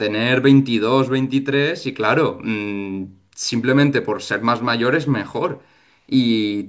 tener 22 23 y claro, mm, simplemente por ser más mayores mejor. Y